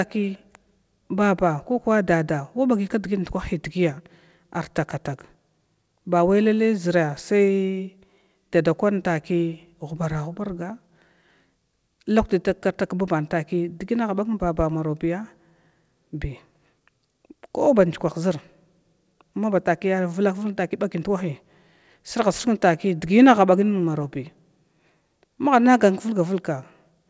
baba kokuwa dada wabagi kdai ndukwahbi dgi artakatag bawailalai ʒara sai, dada kwan taki hubaru nubarga lakwwi takka tagtaki baba kwa bagn baba marobi bi koban hyikwa ʒr matakiya vulakvulg ni takiya bugi ndukwahi srhasrni tak dgi aha bagn marobi, maharanagan kvlga vlga